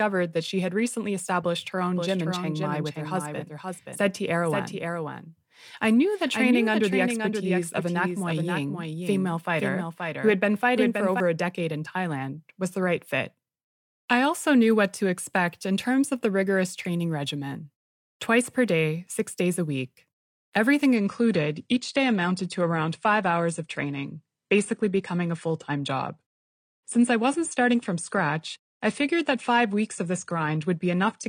discovered that she had recently established her own gym in Chiang Mai with her husband, Sedti Erwan. I knew that training under the expertise of a Nak Muay Ying, female fighter, who had been fighting for over a decade in Thailand, was the right fit. I also knew what to expect in terms of the rigorous training regimen twice per day, six days a week. Everything included, each day amounted to around five hours of training, basically becoming a full time job. Since I wasn't starting from scratch, I figured that five weeks of this grind would be enough to